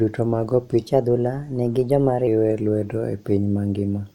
duto mag opich adhula nigi joma riwe lwedo e piny mangima.